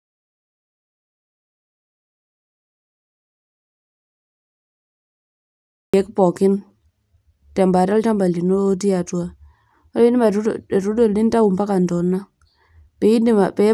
ilkeek poookin tembata olchamba lino otii atua wore pindip atuturo nintayu mpaka ntona